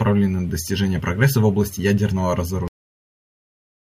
направленные на достижение прогресса в области ядерного разоружения.